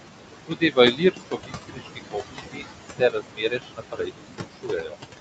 Tudi v ilirskobistriški občini se razmere še naprej izboljšujejo.